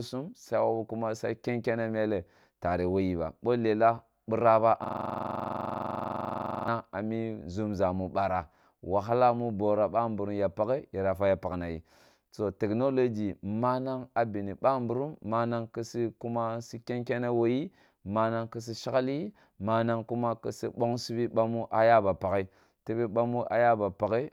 wursum suya wawu kuma kusu ya ken kenneh mele tereh woh yiba, boh lelah su biraba fanah ahmi nʒumʒah mi barah tabahala mi bora babirim ya paghe yira fah pakna yi, technology manang ah beni bah birim manang kuma kusu ken kenneh woh yi, manang kuma kusu ken kenneh woh yi, manang kusus shekliyi, mananang kuma kusu bongsibi ɓami ah ya ba paghe tebe bami ah ya ba paghe,